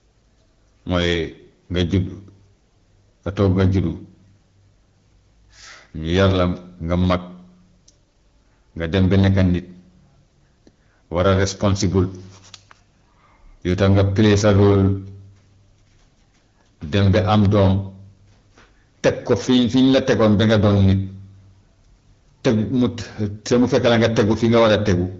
mooy nga juddu nga toog nga juddu ñu yar la nga mag, nga dem ba nekka nit war a reponsible yow tam nga play sa rôle dem ba am doom teg ko fi fi ñu la tegoon ba nga doon nit, te mu te mu fekk la nga tegu fi nga war a tegu.